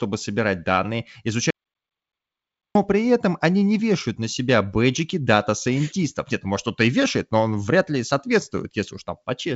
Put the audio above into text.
чтобы собирать данные, изучать но при этом они не вешают на себя бэджики дата-сайентистов. Кто-то может, кто-то и вешает, но он вряд ли соответствует, если уж там